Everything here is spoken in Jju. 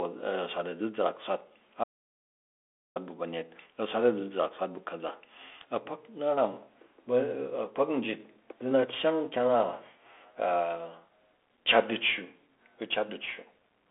a swat a̱zizrak swat, a swat bu ba̱nyet a̱ swat a̱zizrak swat bu ka̱za a̱kpok na̱ram a̱kpok njit zi na cyang ukyang a cat diccu, u̱ cat diccu.